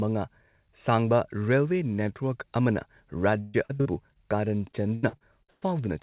ꯃꯉꯥ ꯁꯥꯡꯕꯔꯦꯜꯋꯦ ꯅꯦꯠꯋꯥꯔꯛ ꯑꯃꯅ ꯔꯥꯖ꯭ꯌ ꯑꯗꯨꯕꯨ ꯀꯥꯔꯟ ꯆꯟꯗꯨꯅ ꯐꯥꯎꯗꯨꯅ